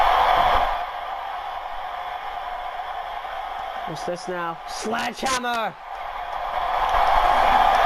What's this now? Sledgehammer!